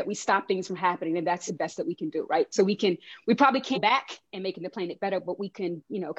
that we stop things from happening, and that's the best that we can do, right? So we can we probably can't back and making the planet better, but we can you know